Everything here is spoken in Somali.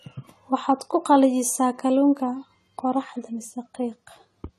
waxaad ku qalajisaa kalluunka qorraxda mise qiiq